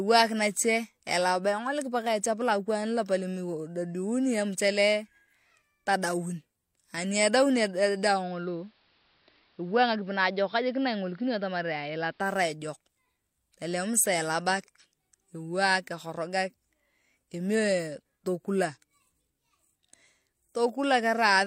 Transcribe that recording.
Ewaak nache elaba engolik paka echap lucheo loakwaan lokalon idoduuni emchele tadaun ani edaun edawa ngolo ewaak ngakipi naajokak jik na ingolikini iyong atamar ilatara ejok tolem sasa elabak ewaak ekoragak emiek tokula tokula karai